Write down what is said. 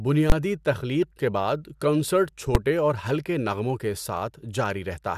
بنیادی تخلیق کے بعد، کنسرٹ چھوٹے اور ہلکے نغموں کے ساتھ جاری رہتا